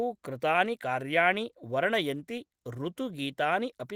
कृतानि कार्याणि वर्णयन्ति ऋतुगीतानि अपि